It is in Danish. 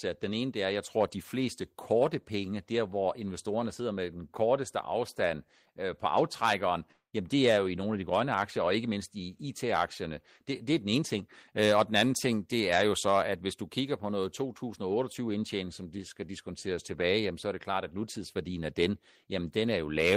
Den ene det er, at jeg tror, at de fleste korte penge, der hvor investorerne sidder med den korteste afstand øh, på aftrækkeren, jamen det er jo i nogle af de grønne aktier, og ikke mindst i IT-aktierne. Det, det er den ene ting. Øh, og den anden ting, det er jo så, at hvis du kigger på noget 2028-indtjening, som skal diskonteres tilbage, jamen så er det klart, at nutidsværdien af den, jamen den er jo lavere,